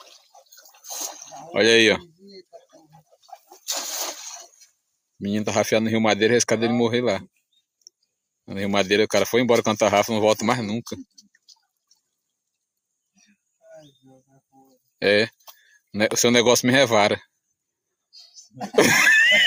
Olha aí, ó. O menino tá rafiado no Rio Madeira, arriscado dele morrer lá. No Rio Madeira o cara foi embora com a tarrafa, não volta mais nunca. É. O seu negócio me revara.